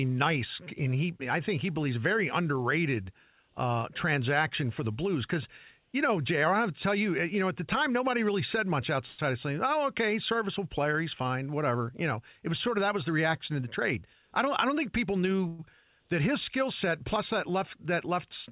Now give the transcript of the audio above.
nice and he I think he believes very underrated uh, transaction for the Blues because you know, JR, I have to tell you, eh, you know, at the time, nobody really said much outside of saying, oh, okay, serviceable player, he's fine, whatever. You know, it was sort of that was the reaction to the trade. I don't, I don't think people knew that his skill set plus that left, that left